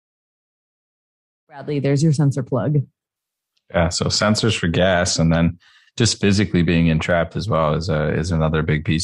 levels are. So there you go, Bradley. There's your sensor plug. Yeah. So sensors for gas, and then just physically being entrapped as well is a, is another big piece